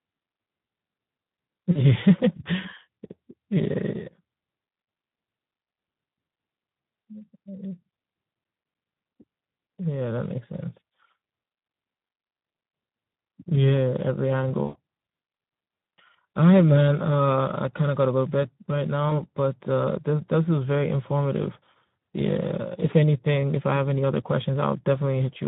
Yeah. Yeah. Yeah, Yeah, that makes sense. Yeah, every angle. All right, man. Uh, I kind of gotta go to bed right now, but uh, this this was very informative. Yeah. If anything, if I have any other questions, I'll definitely hit you